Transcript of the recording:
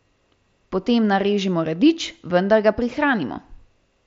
Potem narežemo radič, vendar ga prihranimo.